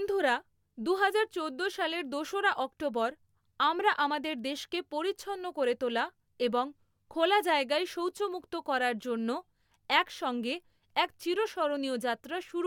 বন্ধুরা, দুহাজার চোদ্দো সালের দোসরা অক্টোবর আমরা আমাদের দেশকে পরিচ্ছন্ন করে তোলা এবং খোলা জায়গায় শৌচ মুক্ত করার জন্য একসঙ্গে এক চিরস্মরণীয় যাত্রা শুরু